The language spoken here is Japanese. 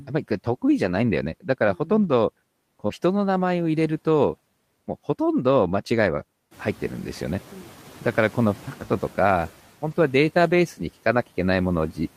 あんまり得意じゃないんだよねだからほとんどこう人の名前を入れるともうほとんど間違いは入ってるんですよね、うん、だからこのファクトとか本当はデータベースに聞かなきゃいけないものを、G、